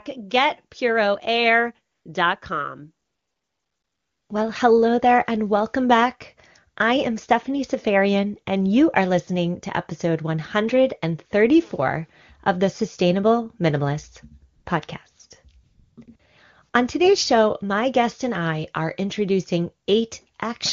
getpuroair.com. Well, hello there and welcome back. I am Stephanie Seferian, and you are listening to episode 134 of the Sustainable Minimalists podcast. On today's show, my guest and I are introducing eight actionable